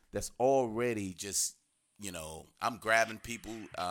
that's already just, you know, I'm grabbing people. Um,